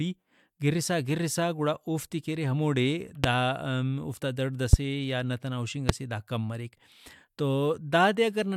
ٹی گرسا گرسا گڑا اوفتے کہ ہموڑے دا اوفتا دڑد سے یا نت ئنا ہُشنگ ئسے دا کم مریک۔ تو دادے اگر نن